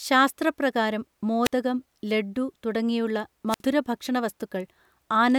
ശാസ്ത്രപ്രകാരം മോദകം ലഡ്ഢു തുടങ്ങിയുള്ള മധുരഭക്ഷണവസ്തുക്കൾ